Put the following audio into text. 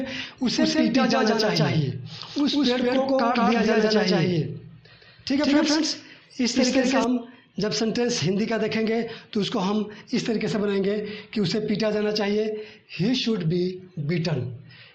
उसे पीटा जाना चाहिए उस पेड़ को काट दिया जाना चाहिए ठीक है फ्रेंड्स इस तरीके से हम जब सेंटेंस हिंदी का देखेंगे तो उसको हम इस तरीके से बनाएंगे कि उसे पीटा जाना चाहिए ही शुड बी बीटन